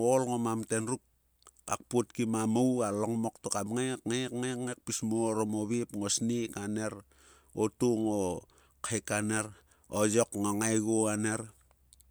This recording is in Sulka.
ool ngo mamten ruk. ka kpot kim a mou. along mek to kam ngae kngae kngae kngae kpis mo orom o veep ngo sneek aner. o too ngo khek aner. o yok ngo ngaego aner.